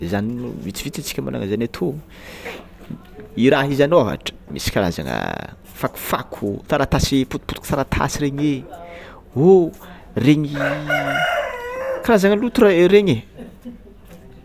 zany vitsivitsy atsika magnana zany atô, i raha io zany ôhatra misy karazagna fakofako, taratasy potipotiky taratasy regny, ô regny karazagna loto regny